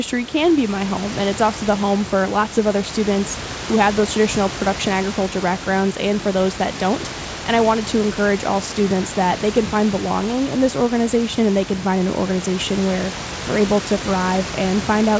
industry can be my home. And it's also the home for lots of other students who have those traditional production agriculture backgrounds and for those that don't. And I wanted to encourage all students that they can find belonging in this organization and they can find an organization where they're able to thrive and find out